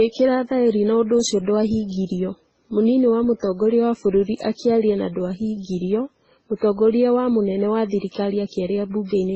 Ngĩikira thaĩri na undu ucio ndwahingĩrio, Mũnini wa Mũtongoria wa Bũrũri akĩaria na ndwahingĩrio, Mũtongoria wa mũnene wa thirikari akĩaria mbunge-inĩ